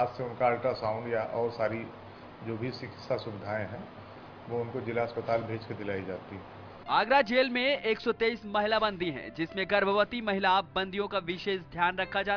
बाद से उनका अल्ट्रासाउंड या और सारी जो भी चिकित्सा सुविधाएं हैं वो उनको जिला अस्पताल भेज के दिलाई जाती है आगरा जेल में 123 महिला बंदी हैं, जिसमें गर्भवती महिला बंदियों का विशेष ध्यान रखा